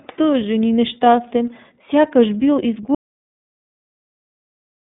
тъжен и нещастен, сякаш бил изгубил